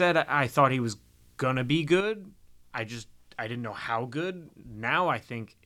said I thought he was gonna be good. I just I didn't know how good. Now I think